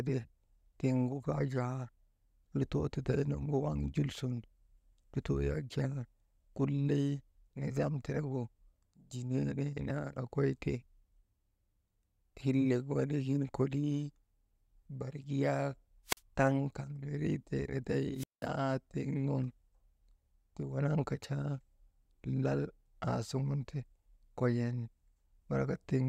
ti, tiŋgu kaa jaa lutoo tidaynuŋgu waŋ jul sun lutoo yak jaa kulley nizam tenegu jineenee naa nokoy ti hillek wenigin kolii bariki yaak taŋ kan windrii tee wedaynaa tiŋ nun ti wanaŋ ka jaa lal aasuŋun ti koyen walaka tiŋ